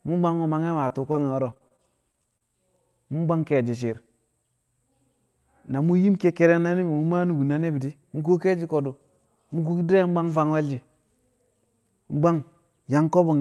mu̱ mangke̱ maa tu̱u̱ kwange̱ wo̱ro̱ mu̱ bwang ke̱e̱shi̱ shi̱i̱r na mu̱ yim kekkedek na ni̱bi̱ mu̱ ma nukun na ni̱bi̱ di̱ mu̱ kuwo ke̱e̱shi̱ ko̱du̱ mu̱ kuwo di̱re̱ bwang fang we̱lshi̱ bwang yang ko̱bu̱ngke̱l